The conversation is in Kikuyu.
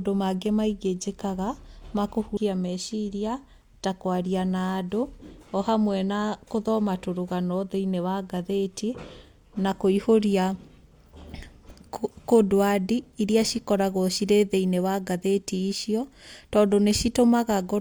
mangĩ maingĩ njĩkaga ma kũhurũkia meciria ta kwaria na andũ o hamwe na gũthoma tũrũgano thĩiniĩ wa ngathĩti na kũihũria codeword iria cikoragwo cirĩ thĩiniĩ wa ngathĩti icio, tondũ nĩ citũmaga ngorwo